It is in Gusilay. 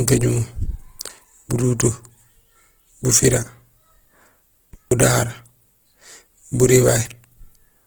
busankajumo, buruto, bufira, budahar, buribay,